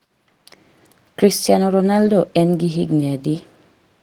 Kristano Ronaldo en gi higni adi